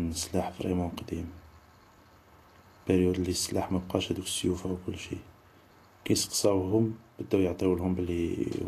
سلاح فريمون قديم ، باريود لي سلاح مابقاش هدوك سيوفا و كلشي ، كي سقساوهم، بداو يعطيولهم بلي